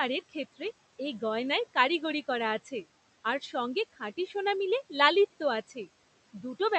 ক্ষেত্রে এই গয়নায় কারিগরি করা আছে আর সঙ্গে খাঁটি সোনা মিলে লালিত্য আছে, দুটো